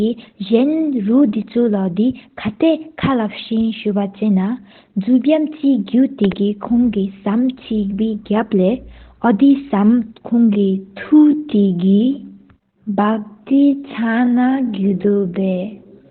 ཁ་ཕྲག་ཀ་ལབ་སེ་སུ་དབར་ཆེ་ན། གཟུབ་ཡམ་ཆིག་གུ་ཊེ་ཁང་གི་སམ་ཆེ་བི་གཉེན་ལེགས། ཨོ་དི་སམ་ཁོང་གི་ཐུག་བོ་གྲུབ་ང་ཚང་ན། གུ་དབའུ་བའི་དེ་གི་གད་སུ་ཀུ་གི་གུ་ཝའི་གང་།